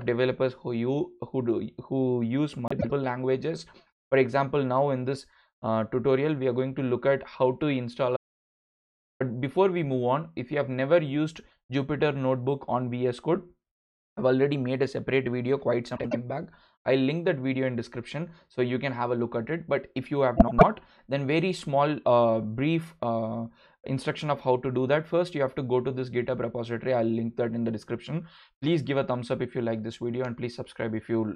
developers who you who do who use multiple languages for example now in this uh, tutorial we are going to look at how to install but before we move on if you have never used Jupyter notebook on VS code I've already made a separate video quite some time back. I'll link that video in description so you can have a look at it. But if you have not, then very small uh, brief uh, instruction of how to do that. First, you have to go to this GitHub repository. I'll link that in the description. Please give a thumbs up if you like this video and please subscribe if you